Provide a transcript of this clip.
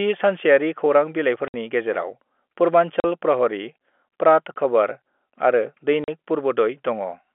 सानसेयारि खौरां बिलाइफोरनि गेजेराव पूर्वांचल प्रहरी, प्रातः खबर आरो दैनिक पूर्वोदय दङ।"